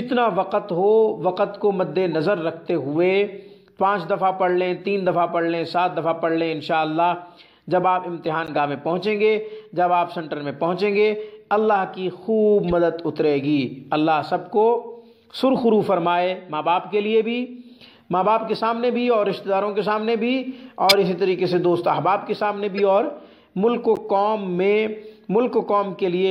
जितना वक़्त हो वक़्त को मद्देनज़र रखते हुए पाँच दफ़ा पढ़ लें तीन दफ़ा पढ़ लें सात दफ़ा पढ़ लें इन जब आप इम्तहान गाह में पहुँचेंगे जब आप सेंटर में पहुँचेंगे अल्लाह की खूब मदद उतरेगी अल्लाह सबको सुरखरू फरमाए माँ बाप के लिए भी माँ बाप के सामने भी और रिश्तेदारों के सामने भी और इसी तरीके से दोस्त अहबाब के सामने भी और मुल्क कौम में मुल्क कौम के लिए